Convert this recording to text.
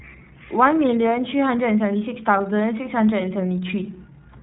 one million three hundred and seventy six thousand six hundred and seventy three